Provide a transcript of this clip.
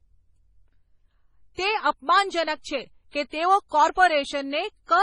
તે અપમાનજનક છે કે તેઓ કોર્પોરેશનને